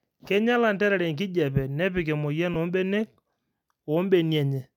kinya ilanterera enkijape nepik emoyian embenek oo mbenia enye